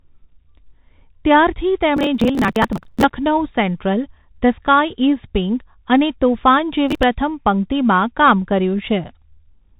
ત્યારથી તેમણે જેલ નાટ્યાત્મક 'Lucknow central', 'the sky is pink' અને 'તૂફાન' જેવી પ્રથમ પંક્તિમાં કામ કર્યું છે.